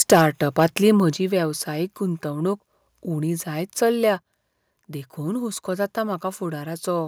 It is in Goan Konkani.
स्टार्टअपांतली म्हजी वेवसायीक गुंतवणूक उणी जायत चल्ल्या, देखून हुस्को जाता म्हाका फुडाराचो.